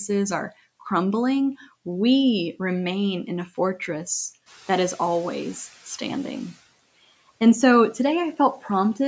are crumbling. We remain in a fortress that is always standing. And so today I felt prompted